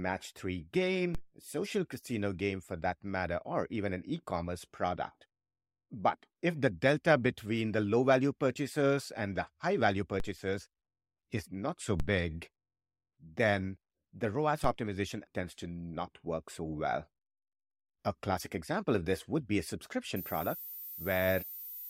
match three game, social casino game for that matter, or even an e commerce product. But if the delta between the low value purchasers and the high value purchasers is not so big, then the ROAS optimization tends to not work so well. A classic example of this would be a subscription product where